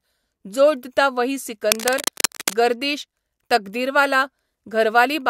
जो जीता वोही सिकंदर, गर्दीश, तकदीरवाला, घरवाली